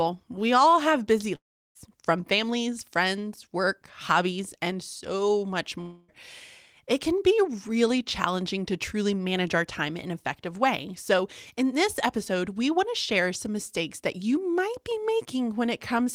we all have busy from families, friends, work, hobbies, and so much it can be really challenging to truly manage our time in an effective way. So, in this episode, we want to share some mistakes that you might be making when it comes